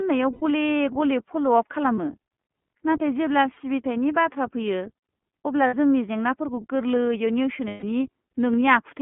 फाननायाव गले गले फ'ल' आप खालामो, नाथाय जेब्ला सिबिथायनि बाथ्रा फैयो, अब्ला जोंनि जेंनाफोरखौ गोरलैयै नेवसिनायनि नोंनि आखुथाया